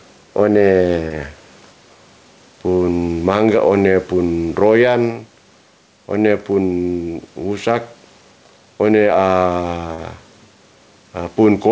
one pun mangga, one pun royan, one pun wusak, one pun